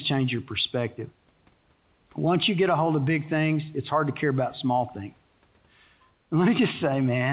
change your perspective. Once you get a hold of big things, it's hard to care about small things. And let me just say, man,